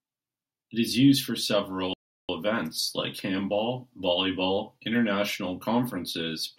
It is used for several events, like handball, volleyball, international conferences,